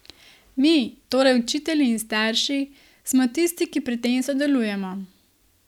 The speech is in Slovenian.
Mi, torej učitelji in starši, smo tisti, ki pri tem sodelujemo.